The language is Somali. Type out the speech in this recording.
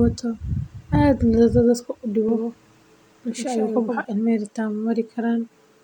u ah bulshada dexdeeda